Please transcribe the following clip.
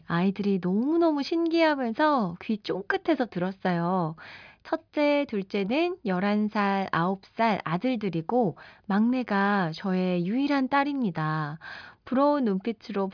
아이들이 너무너무 신기하면서 귀 쫑긋해서 들었어요. 첫째, 둘째는 11살, 9살 아들들이고 막내가 저의 유일한 딸입니다. 부러운 눈빛으로